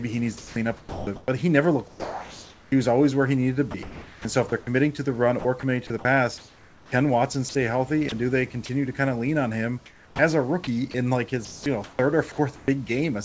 he needs to clean up bit, but he never looked lost. He was always where he needed to be. And so if they're committing to the run or committing to the pass, can Watson stay healthy and do they continue to kind of lean on him as a rookie in like his, you know, third or fourth big game